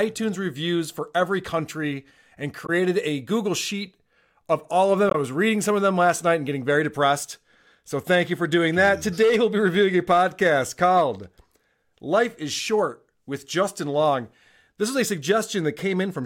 iTunes reviews for every country and created a Google sheet of all of them. I was reading some of them last night and getting very depressed. So thank you for doing that. Today we'll be reviewing a podcast called Life is Short with Justin Long. This is a suggestion that came in from